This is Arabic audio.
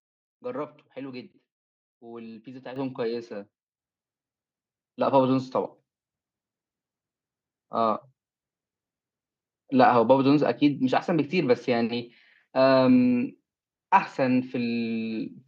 جربته حلو جدا والبيتزا بتاعتهم كويسه لا بابا جونز طبعا اه لا هو بابا جونز اكيد مش احسن بكتير بس يعني أم احسن في ال...